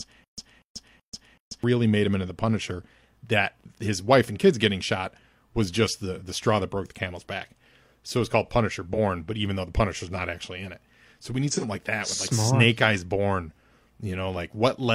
really made him into the Punisher. That his wife and kids getting shot was just the the straw that broke the camel's back. So it's called Punisher Born, but even though the Punisher's not actually in it, so we need something like that with like Smart. Snake Eyes Born. You know, like what led